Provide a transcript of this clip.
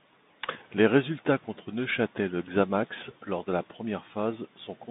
Les résultats contre Neuchâtel Xamax lors de la première phase sont